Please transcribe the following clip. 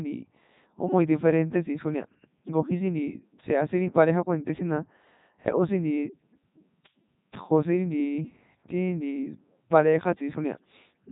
ó muy diferente tsixroni nkojin tsjea sin ri pareja kue̱nté sin na jeho sin nti tjo sin ri nti ti nti pareja tsixro a